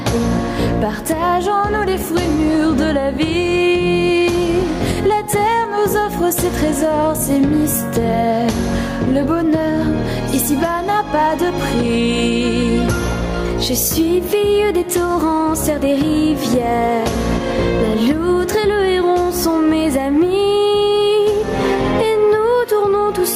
Partageons-nous les fruits mûrs de la vie La terre nous offre ses trésors, ses mystères Le bonheur ici-bas n'a pas de prix je suis fille des torrents, serre des rivières. La loutre et le héron sont mes amis. Et nous tournons tous